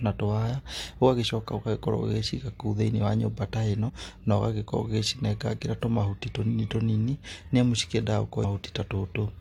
na tũwaya, ũgagĩcoka ũgagĩkorwo ũgĩgĩciga kũu thĩ-inĩ wa nyũmba ta ĩno, na ũgagĩkorwo ũgĩgĩcinengangĩra tũmahuti tũnini tũnini, nĩamu cikĩendaga gũkorwo tũmahuti ta tũtũ.